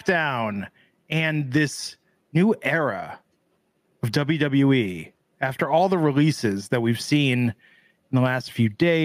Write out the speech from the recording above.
SmackDown and this new era of WWE. After all the releases that we've seen in the last few